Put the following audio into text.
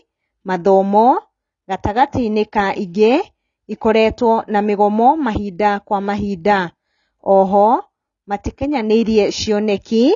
mathomo, gatagatĩ-inĩ ka ingĩ, ikoretwo na mĩgomo mahinda kwa mahinda. Oho, matikinyanĩirie cioneki